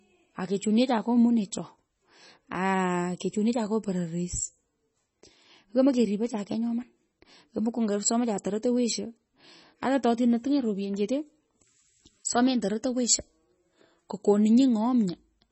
akechuniecha nyo monecho. aaah kechuniecha nyo pororis. Yomoi keripo cha klei nyoman. Yomoi somocha tororot owesho. ata ato tiny’enyi ropyenichete. somenyi tororot owesho. kukoninyi ng’oomyo.